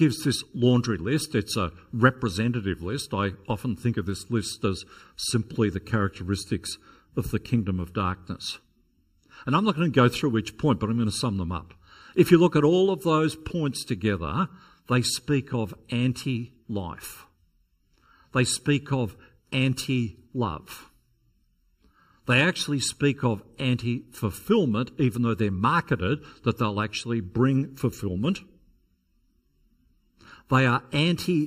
gives this laundry list. It's a representative list. I often think of this list as simply the characteristics of the kingdom of darkness. And I'm not going to go through each point, but I'm going to sum them up. If you look at all of those points together, they speak of anti life, they speak of anti love. They actually speak of anti fulfillment, even though they're marketed that they'll actually bring fulfillment. They are anti